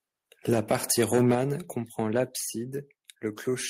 La partie romane comprend l'abside, le clocher,